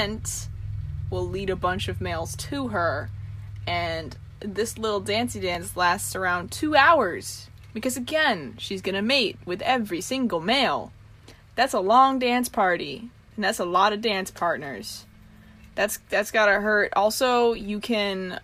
will lead a bunch of males to her. And this little dancy dance lasts around two hours because, again, she's gonna mate with every single male. That's a long dance party, and that's a lot of dance partners. That's that's gotta hurt. Also, you can